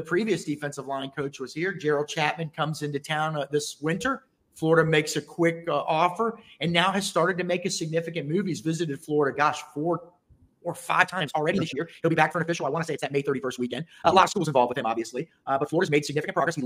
previous defensive line coach was here. Gerald Chapman comes into town uh, this winter. Florida makes a quick uh, offer and now has started to make a significant move. He's visited Florida, gosh, four or five times already yeah. this year. He'll be back for an official. I want to say it's that May 31st weekend. Mm-hmm. A lot of schools involved with him, obviously. Uh, but Florida's made significant progress. He